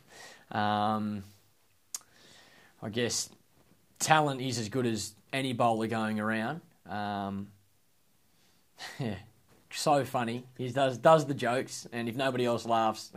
Um, I guess talent is as good as any bowler going around. Um, yeah, so funny. He does does the jokes, and if nobody else laughs,